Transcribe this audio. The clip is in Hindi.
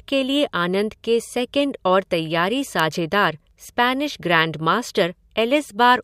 के लिए आनंद के सेकेंड और तैयारी साझेदार स्पेनिश ग्रैंडमास्टर एलिसबार